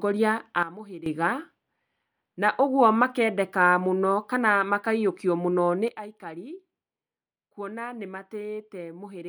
a mũhĩrĩga, na ũgwo makendeka mũno, kana makayiũkio mũno nĩ aikari kwona nĩmatĩĩte mũhĩrĩga